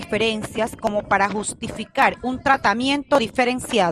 diferencias como para justificar un tratamiento diferenciado.